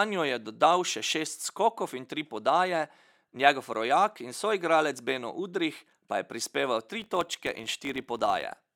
je dodal še šest skokov in tri podaje, njegov rojak in soigralec Beno Udrih pa je prispeval tri točke in štiri podaje.